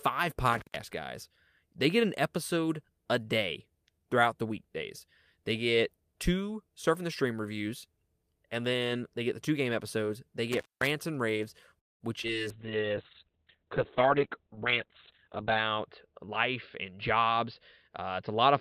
five podcast guys. They get an episode a day throughout the weekdays. They get two Surfing the Stream reviews, and then they get the two game episodes. They get Rants and Raves, which is this cathartic rants about life and jobs. Uh, it's a lot of